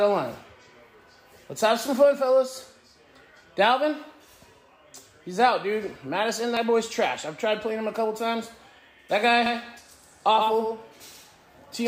of line. Let's have some fun, fellas. Dalvin, he's out, dude. Mattison, that boy's trash. I've tried playing him a couple times. That guy, awful. Team's